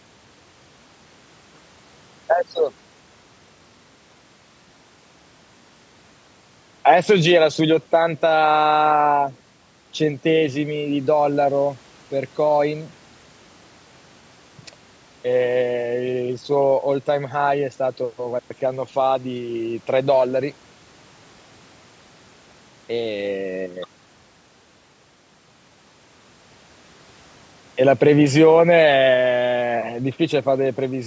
Adesso, adesso gira sugli 80 centesimi di dollaro per coin. e il suo all-time high è stato qualche anno fa di 3 dollari. E, e la previsione è, è difficile fare delle